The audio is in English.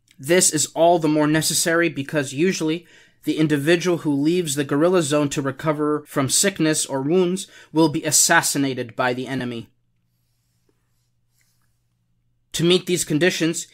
This is all the more necessary because usually the individual who leaves the guerrilla zone to recover from sickness or wounds will be assassinated by the enemy. To meet these conditions,